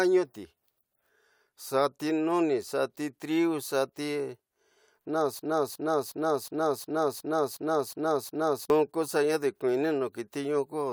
danoti, xati nuni, xati eriu, xati naxu ku xa ñadi kuininu kiti ñu ko